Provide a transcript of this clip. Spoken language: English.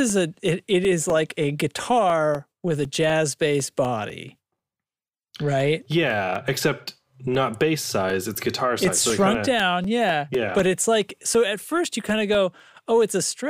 is a it, it is like a guitar with a jazz bass body. Right? Yeah, except not bass size, it's guitar size. It's so shrunk it kinda, down, yeah. Yeah. But it's like so at first you kind of go, "Oh, it's a